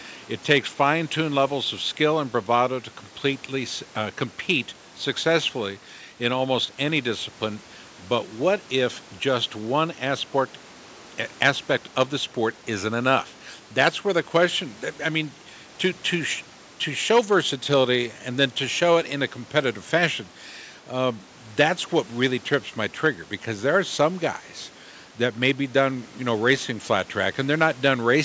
It takes fine tuned levels of skill and bravado to completely uh, compete successfully in almost any discipline. But what if just one aspect, aspect of the sport isn't enough? That's where the question, I mean, to, to, to show versatility and then to show it in a competitive fashion, um, that's what really trips my trigger because there are some guys that may be done, you know, racing flat track, and they're not done